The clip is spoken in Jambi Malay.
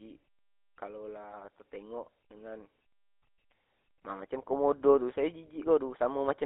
kalo tetengok macam komodo tu samo macam